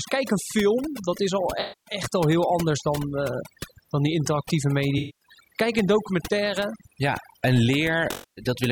Kijk een film. Dat is al echt al heel anders dan, eh, dan die interactieve media. Kijk een documentaire. Ja, en leer, dat wil